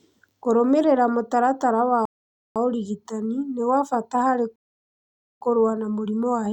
Kũrũmĩrĩra mũtaratara wa ũrigitani nĩ gwa bata harĩ kũrũa na mũrimũ wa